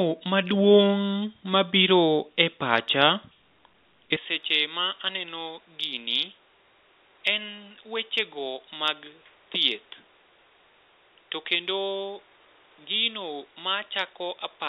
maduong' mabiro e pacha e seche ma aneno gini en wechego mag thieth, to kendo gino machako